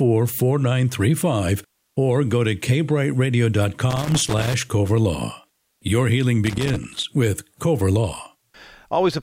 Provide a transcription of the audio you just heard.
4935 or go to kbrightradio.com slash coverlaw. Your healing begins with Cover Law. Always a